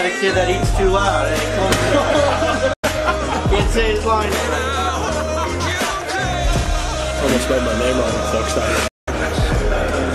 the kid that eats too loud eh? Can't say his line. Almost spelled my name wrong. I'm so excited.